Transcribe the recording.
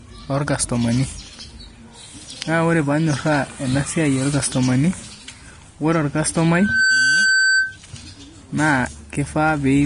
orkastomani na ore panyoraa enasiai orkastomani na ore ornastomai lino na kifaa